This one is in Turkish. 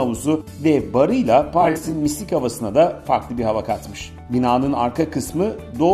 havuzu ve barıyla Paris'in mistik havasına da farklı bir hava katmış. Binanın arka kısmı